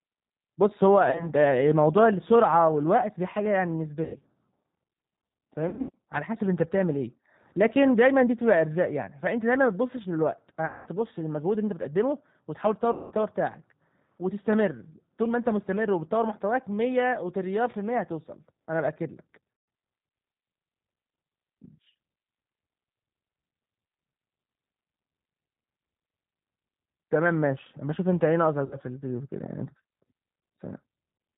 بص هو انت موضوع السرعه والوقت دي حاجه يعني نسبيه فاهمني على حسب انت بتعمل ايه لكن دايما دي بتبقى ارزاق يعني فانت دايما ما بتبصش للوقت انا تبص للمجهود اللي انت بتقدمه وتحاول تطور المحتوى بتاعك وتستمر طول ما انت مستمر وبتطور محتواك 100 وتريار في المية هتوصل انا باكد لك تمام ماشي اما اشوف انت ايه ناقصك في الفيديو كده يعني انت